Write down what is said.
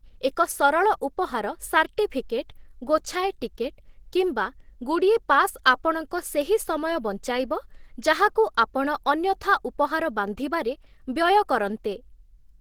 ଏକ ସରଳ ଉପହାର ସାର୍ଟିଫିକେଟ୍, ଗୋଛାଏ ଟିକେଟ୍, କିମ୍ବା ଗୁଡ଼ିଏ ପାସ୍ ଆପଣଙ୍କ ସେହି ସମୟ ବଞ୍ଚାଇବ, ଯାହାକୁ ଆପଣ ଅନ୍ୟଥା ଉପହାର ବାନ୍ଧିବାରେ ବ୍ୟୟ କରନ୍ତେ ।